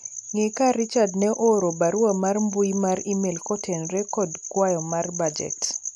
ng'e ka Richard ne ooro barua mar mbui mar email kotenore kod kwayo mar bajet